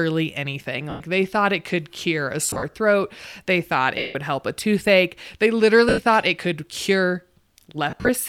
literally anything. Like they thought it could cure a sore throat, they thought would help a toothache, they literally thought it could cure leprosy.